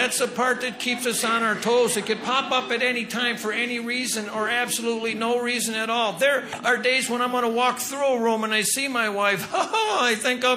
That's the part that keeps us on our toes. It could pop up at any time for any reason or absolutely no reason at all. There are days when I'm going to walk through a room and I see my wife. Oh, I think I'll